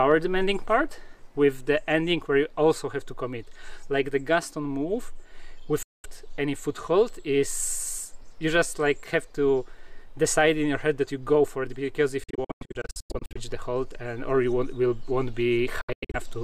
power demanding part with the ending where you also have to commit. Like the Gaston move without any foothold is you just like have to decide in your head that you go for it because if you want you just won't reach the hold and or you won't, will, won't be high enough to